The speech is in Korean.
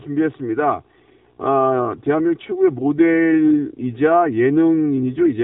준비했습니다. 어, 대한민국 최고의 모델이자 예능인이죠